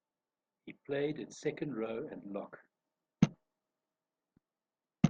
He played at second-row and lock.